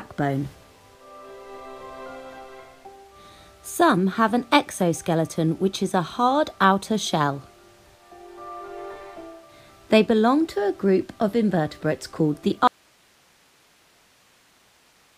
backbone. Some have an exoskeleton, which is a hard outer shell. They belong to a group of invertebrates called the